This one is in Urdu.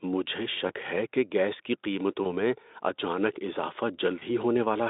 مجھے شک ہے کہ گیس کی قیمتوں میں اچانک اضافہ جلد ہی ہونے والا